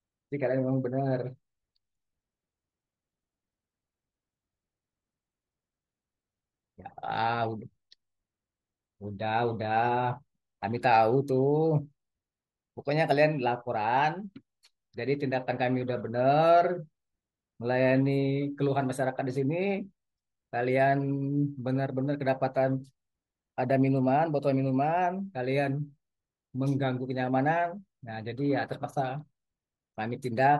Jadi kalian memang benar. Ah, udah, udah, udah. Kami tahu tuh. Pokoknya kalian laporan. Jadi tindakan kami udah benar melayani keluhan masyarakat di sini. Kalian benar-benar kedapatan ada minuman, botol minuman, kalian mengganggu kenyamanan. Nah, jadi ya terpaksa kami tindak